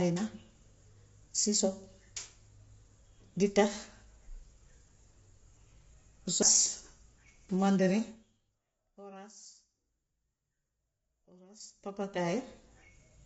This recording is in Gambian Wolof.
mareena, siso, dittax, sis, màndarin, oraas oraas, pàppakaay